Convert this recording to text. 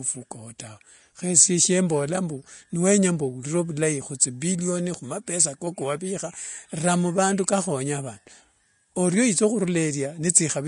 khumufuko kwao tawe kho esie shiembola mbu niwenya owurire vulai khuthibillioni khumapesa ko kuwavikha ra muvandu nikakhonya vandu orio itha khurula eria nithikhavi